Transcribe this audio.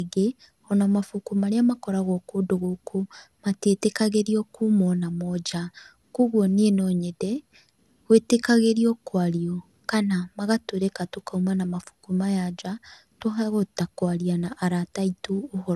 kaingĩ ona mabuku marĩa makoragwo kũndũ gũkũ, matiĩtĩkagĩrio kuumwo namo njaa. Koguo niĩ no nyende, gwĩtĩkagĩrio kwario kana magatũreka tũkauma na mabuku maya njaa, tũkahota kwaria na arata aitũ ũhoro